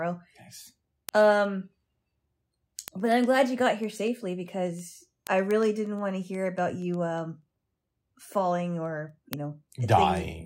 Nice. Um, but I'm glad you got here safely because I really didn't want to hear about you um falling or you know dying